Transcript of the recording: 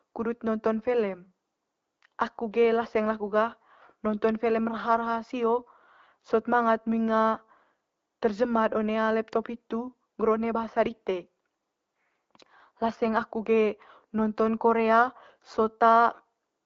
kudut nonton felem, aku ge laseng laku gah nonton felem raha raha sio, sot manga't muing terjema'd one laptop hitu ngger one bahasa dite. Laseng aku ge nonton korea sot